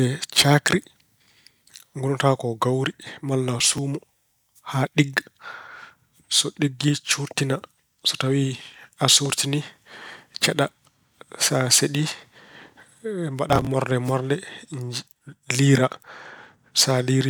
caakri, ngunataa ko gawri malla suumo haa ɗigga. So ɗiggi cuurtina. So tawii a suurtinii, ceɗaa, sa seɗi, mbaɗaa morle morle, liira. Sa liirii,